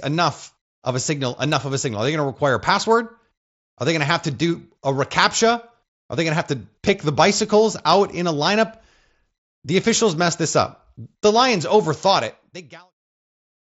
enough of a signal, enough of a signal? Are they going to require a password? Are they going to have to do a reCAPTCHA? Are they going to have to pick the bicycles out in a lineup? The officials messed this up. The Lions overthought it. They galaxy brained themselves.